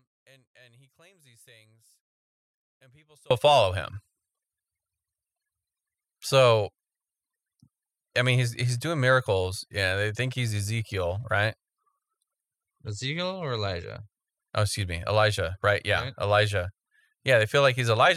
and and he claims these things, and people still follow him. So, I mean, he's he's doing miracles. Yeah, they think he's Ezekiel, right? Ezekiel or Elijah? Oh, excuse me, Elijah. Right? Yeah, right? Elijah yeah, they feel like he's Elijah